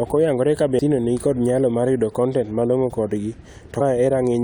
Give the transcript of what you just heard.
ok oyangore ka bende nyithindo ni kod nyalo mar yudo kontent malong'o kodgi to mae e rang'ny